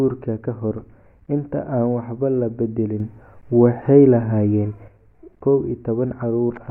guurka, ka hor inta aan waxba la beddelin, waxay lahaayeen 11 carruur